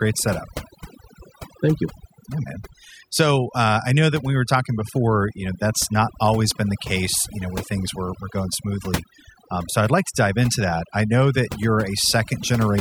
great setup. Thank you. Yeah, man. So uh, I know that when we were talking before, you know, that's not always been the case, you know, where things were, were going smoothly. Um, so I'd like to dive into that. I know that you're a second